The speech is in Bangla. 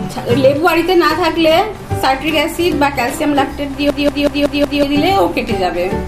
লেবু বাড়িতে না থাকলে সাইট্রিক অ্যাসিড বা ক্যালসিয়াম ল্যাকটেট দিয়েও দিয়ে দিলে ও কেটে যাবে